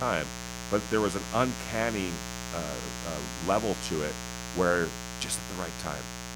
time, but there was an uncanny uh, uh, level to it where just at the right time,